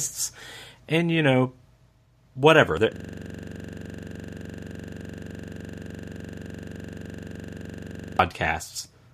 and you know, whatever th- podcasts